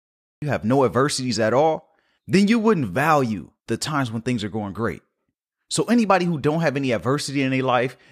you have no adversities at all, then you wouldn't value the times when things are going great. So anybody who don't have any adversity in their life,